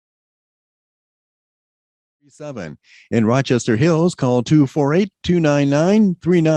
248 336 3937. In Rochester Hills, call 248 299